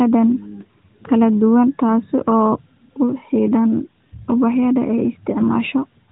dhadhan kala duwan taas oo ku xidhan ubaxyada ay isticmaasho.